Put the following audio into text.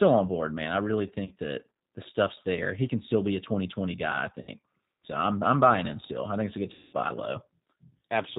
still on board, man. I really think that the stuff's there. He can still be a 2020 guy, I think. So I'm I'm buying in still. I think it's a good buy low.